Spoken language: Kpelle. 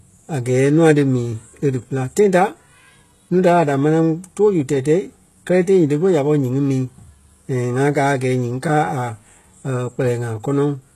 a gɛɛ nûa dí mii e dí pila. Tãi ta núu da ŋai da manaa too su tɛi-tɛ́i kɛ́lɛ tee nyiti polu ya pɔri nyiti ya pɔri nyiŋi mii. ŋa gáa a gɛɛ nyiŋi kaa a kpɛlɛɛ ŋai kɔnɔŋ